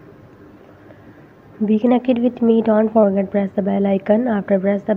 Be connected with me don't forget press the bell icon after press the